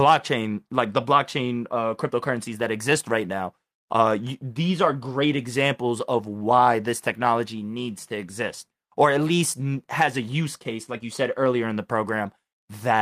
blockchain, like the blockchain uh, cryptocurrencies that exist right now. Uh, you, these are great examples of why this technology needs to exist, or at least has a use case, like you said earlier in the program, that